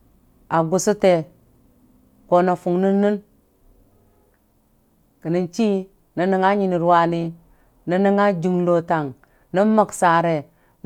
a kusətee go na fung nənɨng kənnən ci nən nəngnga nyini rʊwani nən nangnga jənglo tang nən məksare